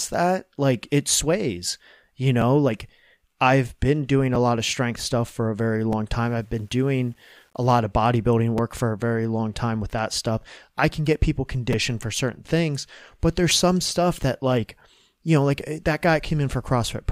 that, like it sways, you know, like I've been doing a lot of strength stuff for a very long time. I've been doing a lot of bodybuilding work for a very long time with that stuff. I can get people conditioned for certain things, but there's some stuff that like, you know, like eh, that guy came in for CrossFit